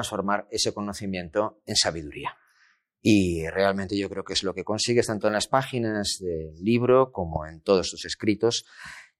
transformar ese conocimiento en sabiduría. Y realmente yo creo que es lo que consigues tanto en las páginas del libro como en todos tus escritos.